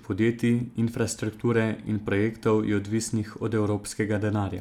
podjetij, infrastrukture in projektov je odvisnih od evropskega denarja.